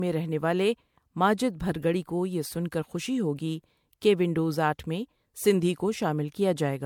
میں رہنے والے ماجد بھرگڑی کو یہ سن کر خوشی ہوگی کہ وندوز آٹھ میں سندھی کو شامل کیا جائے گا۔